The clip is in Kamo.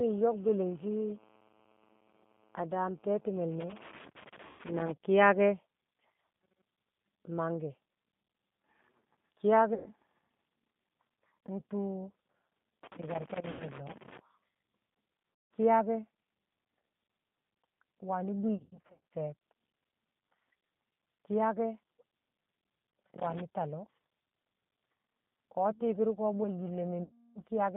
mi̱ nyo̱k bi̱li̱ngshi̱ a daam tetime le̱ me̱ nang ki̱yake̱ mangke ki̱yake̱ ntṵṵ yikarkel a lo̱o̱. ki̱yake̱ wani̱ bwi̱ki̱n fe̱bfe̱b ki̱yake̱ wani̱ ta lo̱ me̱ ki̱yake̱l